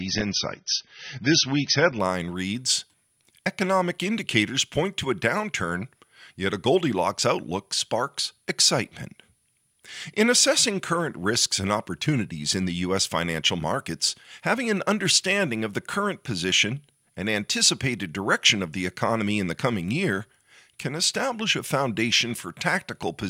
these insights. This week's headline reads Economic indicators point to a downturn, yet a Goldilocks outlook sparks excitement. In assessing current risks and opportunities in the U.S. financial markets, having an understanding of the current position and anticipated direction of the economy in the coming year can establish a foundation for tactical